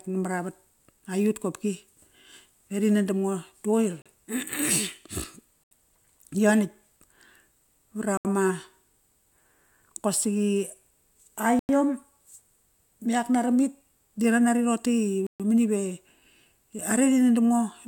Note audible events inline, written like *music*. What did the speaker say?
namaravat. Aiyut kopki ve ri nan damngo da qoir. *noise* yo natk varama, qosiqi aiyom me ak naramit di ranari roqote i mani ve are ri nan dam ngo